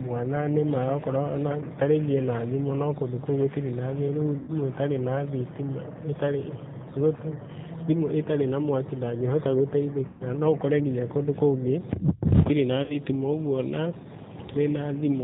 mwana nĩma okorwo ona tarĩngĩ ena thimũ no kũndũ kũu gũtirĩ na thitima, rĩu thimũ ĩtarĩ na mwaki ndangĩhota gũteithĩka na noũkore nginya kũndũ kũngĩ gũtirĩ na thitima ũguo ona wĩna thimũ